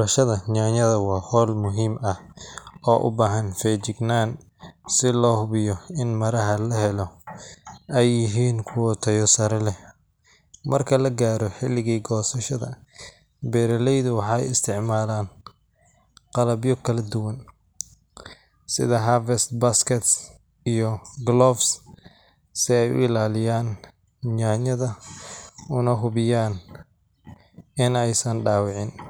Gurashada nyaanyada waa howl muhiim ah oo ubahan fegjignan si loo xubiyo in miraha lahalo ay yihiin kuwa taayo sare leh, marka lagaaro xiligi gosashada beeraleydu waxay isticmaalan qalabyo kala duban sida harvest basket and gloves si ay u ilaliyan nyaanyada una hubiyan inay San dhabicin,